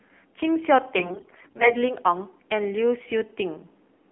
Chng Seok Tin Mylene Ong and Lu Suitin